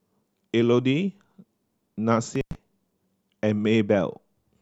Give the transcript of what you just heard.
Elodie Nyasia and Maybell